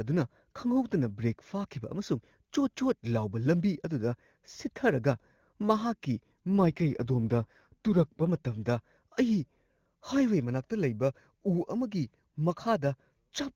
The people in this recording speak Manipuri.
ꯑꯗꯨꯅ ꯈꯪꯍꯧꯗꯅ ꯕ꯭ꯔꯦꯛ ꯐꯥꯈꯤꯕ ꯑꯃꯁꯨꯡ ꯆꯣꯠ-ꯆꯣꯠ ꯂꯥꯎꯕ ꯂꯝꯕꯤ ꯑꯗꯨꯗ ꯁꯤꯊꯊꯔꯒ ꯃꯍꯥꯛꯀꯤ ꯃꯥꯏꯀꯩ ꯑꯗꯣꯝꯗ ꯇꯨꯔꯛꯄ ꯃꯇꯝꯗ ꯑꯩ ꯍꯥꯏꯋꯦ ꯃꯅꯥꯛꯇ ꯂꯩꯕ ꯎ ꯑꯃꯒꯤ ꯃꯈꯥꯗ ꯆꯞ